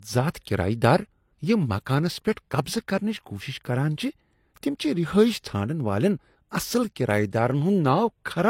بدذات کرایہ دار یم مکانس پیٹھ قبضہ کرنٕچ کوشش کران چھ تم چھ رِہٲیش ژھانڈن والین اصل کرایہ دارن ہٗند ناو خراب